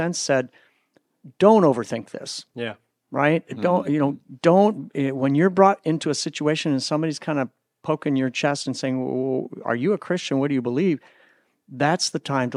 sense, said, don't overthink this. Yeah. Right? Mm-hmm. Don't, you know, don't, eh, when you're brought into a situation and somebody's kind of poking your chest and saying, well, Are you a Christian? What do you believe? That's the time to